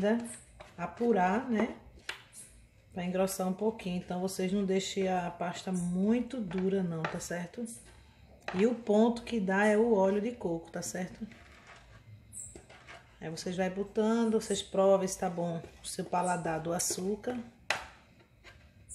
apurar, né? para engrossar um pouquinho, então vocês não deixem a pasta muito dura não, tá certo? E o ponto que dá é o óleo de coco, tá certo? Aí vocês vai botando, vocês provam se tá bom o seu paladar do açúcar.